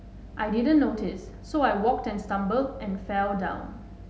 I didn't notice so I walked and stumbled and fell down